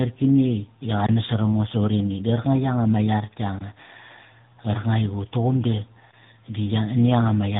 qarkini i qa nas saram ngo savarini. Di qarkanga yanga ma yar yanga. Qarkanga iva ut tuqum de di yanga ma